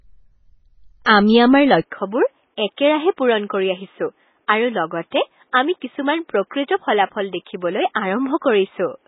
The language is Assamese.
আমি আমাৰ লক্ষ্যবোৰ একেৰাহে পূৰণ কৰি আহিছো আৰু লগতে আমি কিছুমান প্ৰকৃত ফলাফল দেখিবলৈ আৰম্ভ কৰিছোঁ।